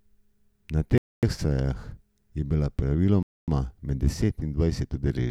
Na teh sejah je bilo praviloma med deset in dvajset udeležencev.